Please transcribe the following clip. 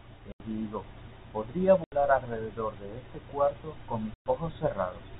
¡ Te digo, podría volar alrededor de este cuarto con mis ojos cerrados!